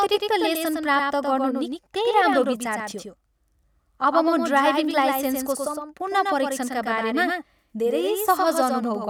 अतिरिक्त लेसन प्राप्त गर्नु निकै राम्रो विचार थियो! अब म ड्राइभिङ लाइसेन्सको सम्पूर्ण परीक्षणका बारेमा धेरै सहज अनुभव